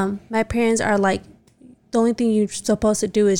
Um, my parents are like, the only thing you're supposed to do is